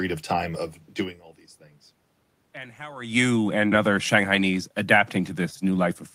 of time of doing all these things. And how are you and other Shanghainese adapting to this new life of